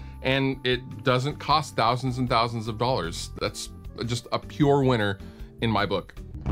and it doesn't cost thousands and thousands of dollars. That's just a pure winner in my book.